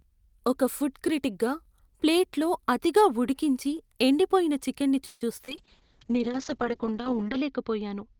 ఒక ఫుడ్ క్రిటిక్గా, ప్లేట్లో అతిగా ఉడికించి, ఎండిపోయిన చికెన్ని చూస్తే నిరాశపడకుండా ఉండలేకపోయాను.